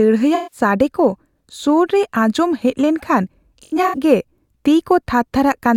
ᱞᱟᱹᱲᱦᱟᱹᱭᱟᱱ ᱥᱟᱰᱮ ᱠᱚ ᱥᱳᱨ ᱨᱮ ᱟᱸᱡᱚᱢ ᱦᱮᱡ ᱞᱮᱱᱠᱷᱟᱱ ᱤᱧᱟᱹᱜ ᱜᱮ ᱛᱤᱼᱠᱚ ᱛᱷᱟᱨ ᱛᱷᱟᱨᱟᱜ ᱠᱟᱱ